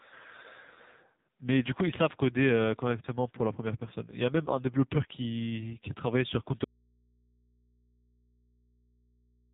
Mais du coup, ils savent coder euh, correctement pour la première personne. Il y a même un développeur qui, qui a travaillé sur Counter-Strike